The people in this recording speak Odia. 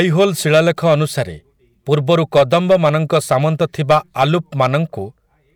ଆଇହୋଲ୍ ଶିଳାଲେଖ ଅନୁସାରେ, ପୂର୍ବରୁ କଦମ୍ବମାନଙ୍କ ସାମନ୍ତ ଥିବା ଆଲୁପ୍‌ମାନଙ୍କୁ